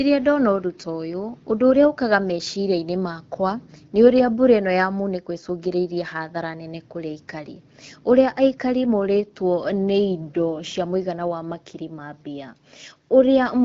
Rĩrĩa ndona ũndũ ta ũyũ, ũndũ urĩa ũkaga meciria-inĩ makwa, nĩ ũrĩa mbura ĩno ya munĩko ĩcũngĩrĩirie hathara nene kũrĩ aikari. Ũrĩa aikari morĩtwo nĩ ĩndo cia mũigana wa makiri ma mbia. Ũrĩa